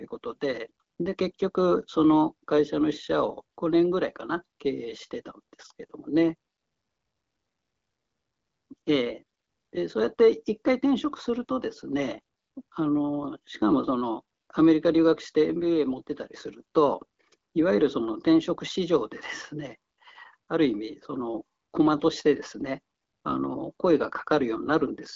いうことで、で、結局、その会社の支社を5年ぐらいかな、経営してたんですけどもね。えーで、そうやって一回転職するとですね、あの、しかもその、アメリカ留学して MBA 持ってたりすると、いわゆるその転職市場でですね、ある意味、その、駒としてですね、あの、声がかかるようになるんです